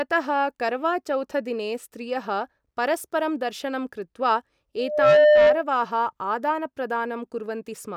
ततः कारवाचौथदिने स्त्रियः परस्परं दर्शनं कृत्वा एतान् कारवाः आदानप्रदानं कुर्वन्ति स्म ।